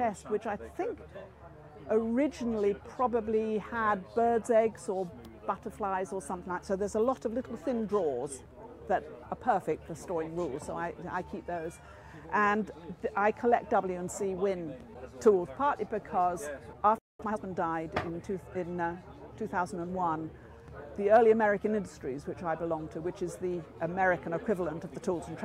chest, which I think originally probably had birds' eggs or butterflies or something like that. So there's a lot of little thin drawers that are perfect for storing rules. so I, I keep those. And I collect W&C Wynne tools, partly because after my husband died in, two, in uh, 2001, the early American Industries, which I belong to, which is the American equivalent of the Tools and